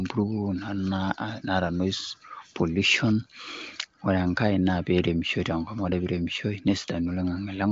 empuruo niana naata noise pollution. Wore enkae naa pee iremishoi tenkop amu wore pee iremishoi nesidanu oleng' oloingange